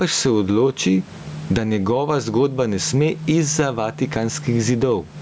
se odloči, da njegova zgodba ne sme izza vatikanskih zidov!